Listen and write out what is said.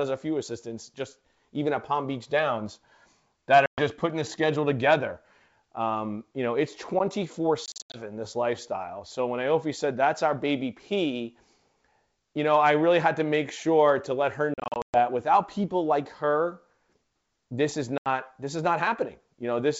a few assistants, just even at Palm Beach Downs, that just putting the schedule together. Um, you know, it's 24 7, this lifestyle. So when Aoife said, that's our baby P, you know, I really had to make sure to let her know that without people like her, this is not this is not happening. You know, this